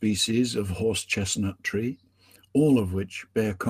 species of horse chestnut tree, all of which bear